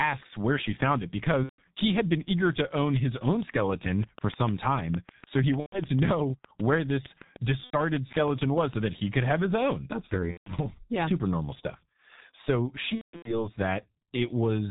asks where she found it because he had been eager to own his own skeleton for some time. So he wanted to know where this discarded skeleton was so that he could have his own. That's very normal. Yeah. Super normal stuff. So she reveals that it was